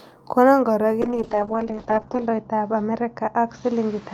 Konon karogenetap waletap tolaitap amerika ak silingiitap